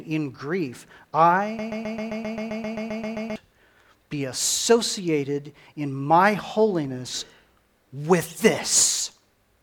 in grief, I be associated in my holiness with this